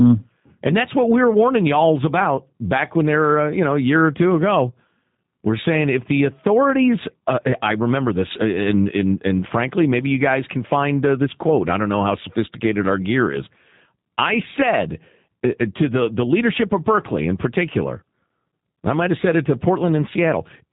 Mm. And that's what we were warning you about back when they were, uh, you know, a year or two ago. We're saying if the authorities, uh, I remember this, uh, and, and, and frankly, maybe you guys can find uh, this quote. I don't know how sophisticated our gear is. I said uh, uh, to the, the leadership of Berkeley in particular, I might have said it to Portland and Seattle